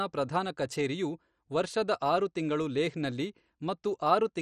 ಪ್ರಧಾನ ಕಛೇರಿಯು ವರ್ಷದ ಆರು ತಿಂಗಳು ಲೇಹ್ನಲ್ಲಿ ಮತ್ತು ಆರು